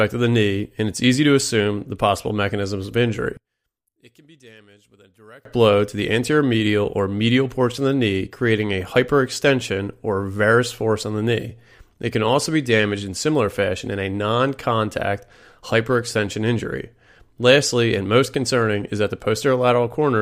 of the knee, and it's easy to assume the possible mechanisms of injury. It can be damaged with a direct blow to the anterior medial or medial portion of the knee, creating a hyperextension or varus force on the knee. It can also be damaged in similar fashion in a non contact hyperextension injury. Lastly, and most concerning, is that the posterolateral corner